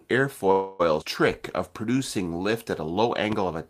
airfoil's trick of producing lift at a low angle of